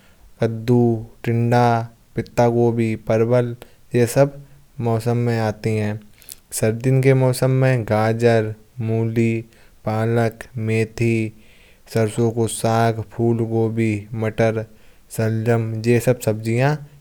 कद्दू, टिंडा, पत्तागोभी। परवल यह सब सब्जियां आती हैं। सर्दियों के मौसम में गाजर, मूली, पालक, मेथी, सरसों का साग। फूल गोभी, मटर, शलजम यह सब सब्जियां